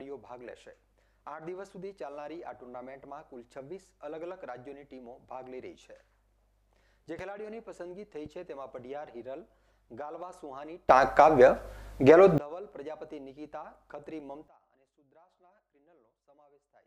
ખેલાડીઓ ભાગ લેશે આઠ દિવસ સુધી ચાલનારી આ ટુર્નામેન્ટમાં કુલ છવ્વીસ અલગ અલગ રાજ્યોની ટીમો ભાગ લઈ રહી છે જે ખેલાડીઓની પસંદગી થઈ છે તેમાં પઢિયાર હિરલ ગાલવા સુહાની ટાંક કાવ્ય ગેલોત ધવલ પ્રજાપતિ નિકિતા ખત્રી મમતા અને સુદ્રાસના ક્રિનલનો સમાવેશ થાય